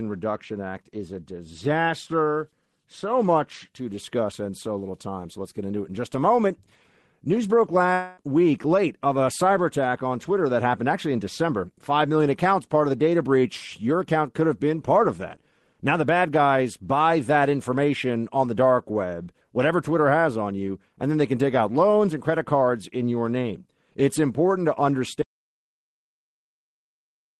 Reduction Act is a disaster. So much to discuss and so little time. So let's get into it in just a moment. News broke last week, late, of a cyber attack on Twitter that happened actually in December. Five million accounts, part of the data breach. Your account could have been part of that. Now the bad guys buy that information on the dark web, whatever Twitter has on you, and then they can take out loans and credit cards in your name. It's important to understand